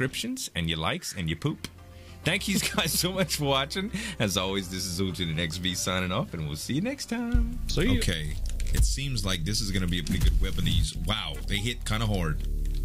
subscriptions and your likes and your poop. Thank you guys so much for watching. As always, this is Zueljin and XB signing off, and we'll see you next time. See you. Okay. It seems like this is going to be a pretty good weapon to use. Wow, they hit kind of hard.